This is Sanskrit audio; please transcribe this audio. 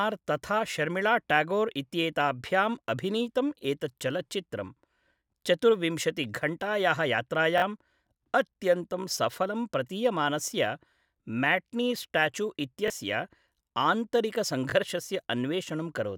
तथा शर्मिळा ट्यागोर् इत्येताभ्याम् अभिनीतम् एतत् चलच्चित्रं, चतुर्विंशतिघण्टायाः यात्रायां, अत्यन्तं सफलं प्रतीयमानस्य म्याटिनी स्टाच्यु इत्यस्य आन्तरिकसङ्घर्षस्य अन्वेषणं करोति।